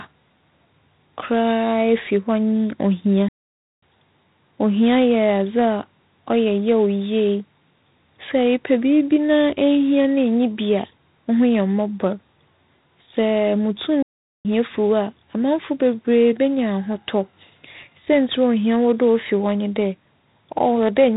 koraa efi hͻ nye ohia. Ohia yɛ adze a ͻyɛ yaw yie. Sɛ epɛ biribi na ehia na nnyi bi a, wo ho yɛ mbͻbͻr. Sɛ mutum ohia fi hͻ a, amamfo beberee benya ahotͻ. Siantsir a ͻwͻ dɛ ohia fi hͻ nye dɛ, ͻwͻ dɛ